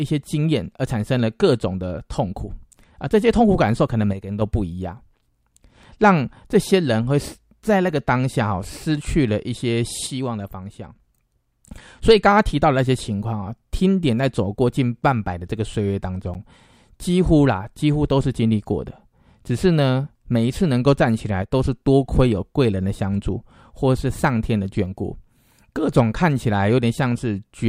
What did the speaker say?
些经验，而产生了各种的痛苦啊，这些痛苦感受可能每个人都不一样，让这些人会在那个当下哈失去了一些希望的方向。所以刚刚提到那些情况啊，听点在走过近半百的这个岁月当中，几乎啦几乎都是经历过的，只是呢每一次能够站起来，都是多亏有贵人的相助，或是上天的眷顾，各种看起来有点像是绝